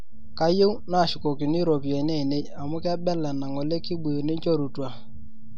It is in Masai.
kayieu naashukokini ropiyani ainei amu kebela enangole kibuyu ninchorutua